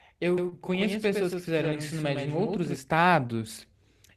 eu conheço pessoas que fizeram ensino médio em outros estados